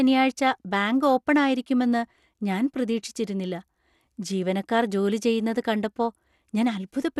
ശനിയാഴ്ച bank open ആയിരിക്കുമെന്ന് ഞാൻ പ്രതീക്ഷിച്ചിരുന്നില്ല, ജീവനക്കാർ ജോലി ചെയ്യുന്നത് കണ്ടപ്പോ ഞാൻ അത്ഭുതപ്പെട്ടു.